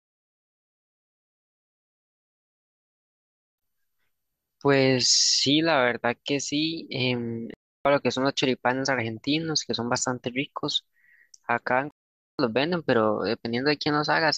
Pues sí, la verdad que sí, em, probado lo que son los choripanes argentinos, que son bastante ricos. Acá en los venden, pero dependiendo de quién los haga,